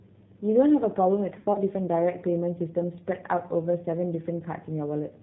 you don't have a problem with four different direct payment systems spread out over seven different cards in your wallet